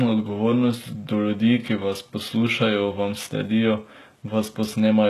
odgovornost do ljudi, ki vas poslušajo, vam sledijo, vas posnemajo?